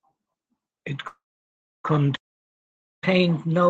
It contained no paved roads,